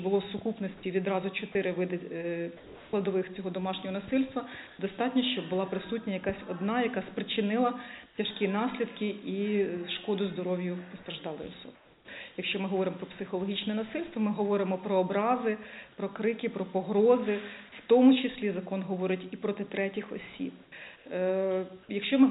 було в сукупності відразу чотири види е, складових цього домашнього насильства. Достатньо, щоб була присутня якась одна, яка спричинила тяжкі наслідки і шкоду здоров'ю постраждалих постраждалої особи. Якщо ми говоримо про психологічне насильство, ми говоримо про образи, про крики, про погрози, в тому числі закон говорить і проти третіх осіб. Е, якщо ми